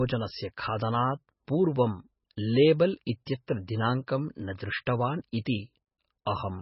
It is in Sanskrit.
खादनात् पूर्वं लेबल् इत्यत्र दिनाङ्कं न दृष्टवान् इति अहं